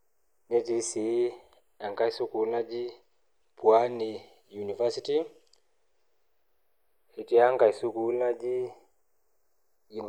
netee sii enkai school naji pwani university netii enkai school naji